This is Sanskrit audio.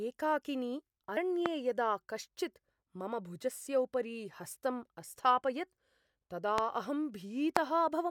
एकाकिनि अरण्ये यदा कश्चित् मम भुजस्य उपरि हस्तम् अस्थापयत् तदा अहं भीतः अभवम्।